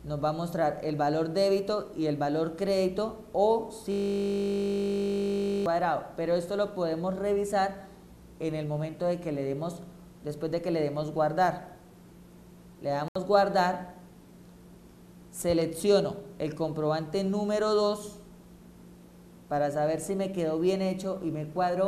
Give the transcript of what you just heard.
nos va a mostrar el valor débito y el valor crédito o si descuadrado. Pero esto lo podemos revisar en el momento de que le demos, después de que le demos guardar. Le damos guardar, selecciono el comprobante número 2 para saber si me quedó bien hecho y me cuadró